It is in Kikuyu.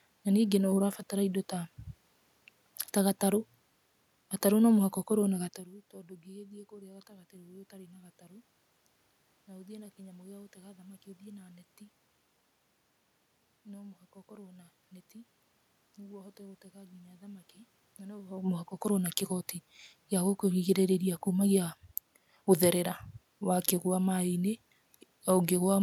Na ningĩ nĩ ũrabatara indo ta gatarũ, gatarũ no mũhaka ũkorwo na gatarũ tondũ ndũngĩgĩthiĩ kũrĩa gatagatĩ ũtarĩ na gatarũ, na ũthiĩ na kĩnyamũ gĩa gũtega thamaki, ũthiĩ na neti. No mũhaka ũkorwo na neti nĩguo ũhote gũtega nginya thamaki, no mũhaka ũkorwo na kĩgoti gĩa gũkũrigĩrĩria kumagia gũtherera ũngĩgũa maĩ-inĩ.